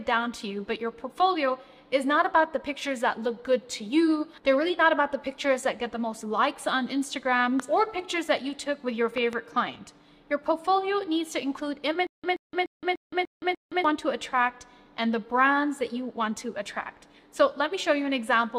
down to you, but your portfolio is not about the pictures that look good to you. They're really not about the pictures that get the most likes on Instagram or pictures that you took with your favorite client. Your portfolio needs to include images want to attract and the brands that you want to attract. So let me show you an example